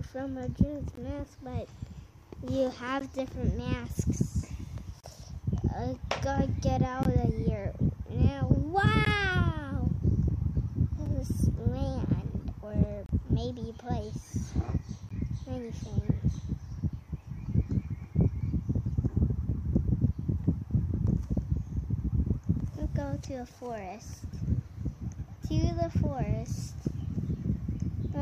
from a Jewish mask, but you have different masks. I uh, gotta get out of here. Now, why? land or maybe place, anything. We'll go to a forest. To the forest.